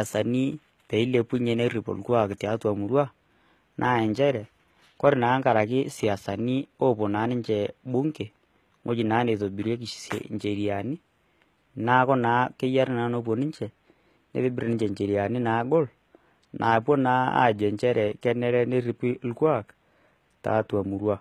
siasanu peilepunye nerip orkuak tiatua emurua na nchere kore tenkaraki siasanu opu bunge ewoi naitobirieki siasani nitobir ncheriani nagol najo naa kenare neripi orkuak tiatua emurua